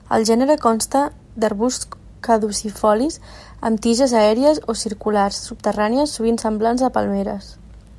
El gènere consta d'arbusts caducifolis amb tiges aèries o circulars subterrànies sovint semblants a palmeres.